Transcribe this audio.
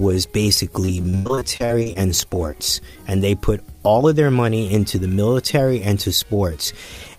was basically military and sports, and they put all of their money into the military and to sports.